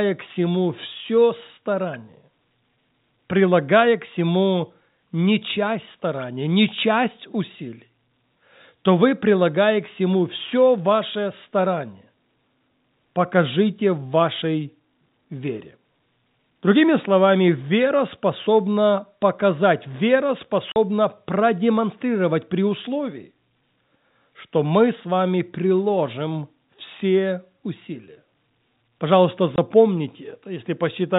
к всему все старание, прилагая к всему не часть старания, не часть усилий, то вы, прилагая к всему все ваше старание, покажите в вашей вере. Другими словами, вера способна показать, вера способна продемонстрировать при условии, что мы с вами приложим все усилия. Пожалуйста, запомните это. Если посчитаете